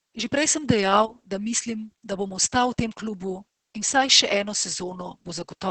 Že prej sem dejal, da mislim, da bom ostal v tem klubu, in vsaj še eno sezono bo zagotovo